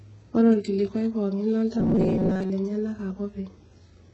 Ore olkilikua pookin loltamoyiai naa lenyanak ake openy.